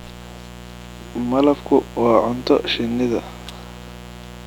Malabku waa cunto shinnida.